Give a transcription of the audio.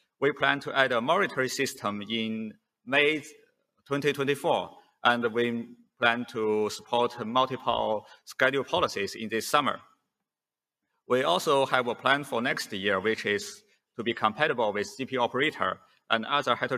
We plan to add a monitoring system in May 2024, and we plan to support multiple schedule policies in this summer. We also have a plan for next year, which is to be compatible with GPU operator and other